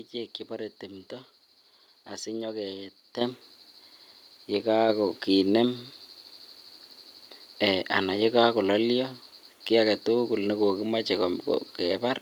kerichek chebore timto asinyoketem yekakinet eeh anan yekokololio kii aketukul nekokimoche kebar